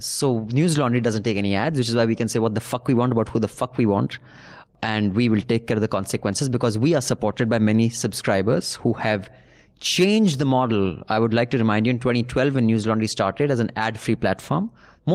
so News Laundry doesn't take any ads, which is why we can say what the fuck we want about who the fuck we want. And we will take care of the consequences because we are supported by many subscribers who have changed the model. I would like to remind you in 2012 when News Laundry started as an ad-free platform,